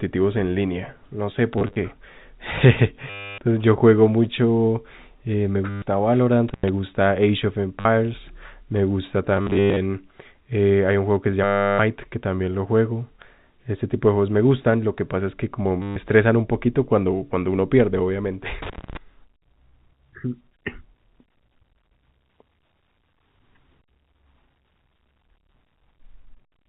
competitivos en línea. No sé por qué. Entonces yo juego mucho... eh, me gusta Valorant, gusta Age of Empires, me gusta también... eh, hay un juego que se llama Smite, que también lo juego. Este tipo de juegos me gustan, lo que pasa es que como me estresan un poquito cuando, cuando uno pierde, obviamente.